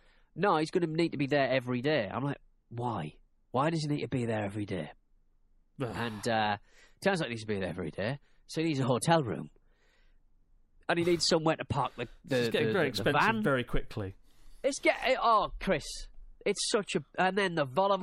No, he's going to need to be there every day. I'm like, why? Why does he need to be there every day? and uh, turns out he needs to be there every day, so he needs a hotel room and he needs somewhere to park the. the it's getting the, very expensive van. very quickly. It's getting oh, Chris, it's such a and then the vol-au-vents